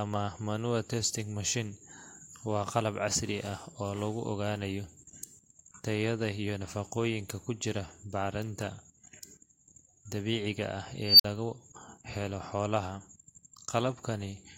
ama manure testing machine, waa qalab casri ah oo lagu ogaanayo tayada iyo nafaqooyinka ku jira bacriminta dabiiciga ah laga helo xoolaha. Qalabkani